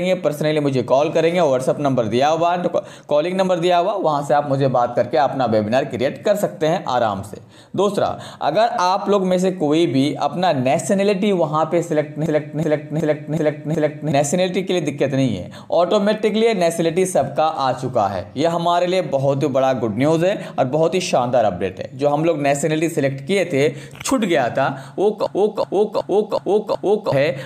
करेंगे पर्सनली मुझे कॉल करेंगे व्हाट्सअप नंबर दिया हुआ कॉलिंग नंबर तो दिया हुआ वहाँ से आप मुझे बात करके अपना वेबिनार क्रिएट कर सकते हैं आराम से दूसरा अगर आप लोग में से कोई भी अपना नेशनलिटी वहाँ पर सिलेक्ट नहीं नेशनलिटी के लिए दिक्कत नहीं है ऑटोमेटिकली नेशनलिटी सबका आ चुका है यह हमारे लिए बहुत ही बड़ा गुड न्यूज़ है और बहुत ही शानदार अपडेट है जो हम लोग नेशनलिटी सेलेक्ट किए थे छूट गया था वो है